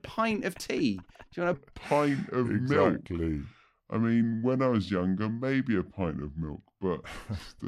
pint of tea? Do you want a pint of exactly. milk? Exactly. I mean, when I was younger, maybe a pint of milk, but still.